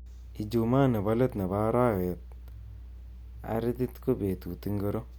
Ijuma nebo let nebo arawet ardhit ko betut ingiro